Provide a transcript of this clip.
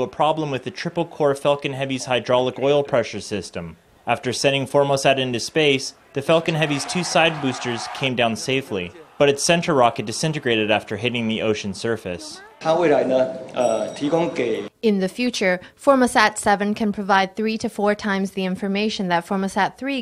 a problem with the triple core Falcon Heavy's hydraulic oil pressure system. After sending Formosat into space, the Falcon Heavy's two side boosters came down safely, but its center rocket disintegrated after hitting the ocean surface. Uh, in the future, formosat 7 can provide three to four times the information that formosat 3